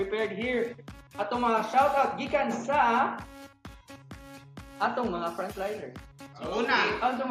prepared here atong mga shout out gikan sa atong mga frontliners. So, una, okay. atong